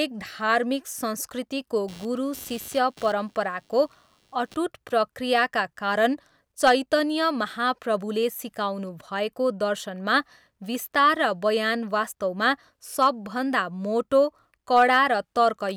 धार्मिक संस्कृतिको गुरु शिष्य परम्पराको अटुट प्रक्रियाका कारण चैतन्य महाप्रभुले सिकाउनुभएको दर्शनमा विस्तार र बयान वास्तवमा सबभन्दा मोटो, कडा र तर्कयुक्त